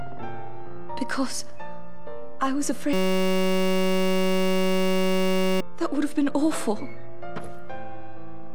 Because I was afraid That would have been awful.